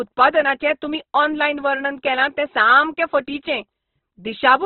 उत्पादनाचें तुमी ऑनलायन वर्णन केलां तें सामकें फटिचें, दिशाभूल